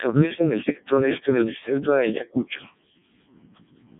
establece en el sector este del Distrito de Ayacucho.